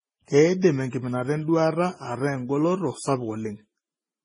Keidim enkiminata enduata ataa engoloto sapuk oleng.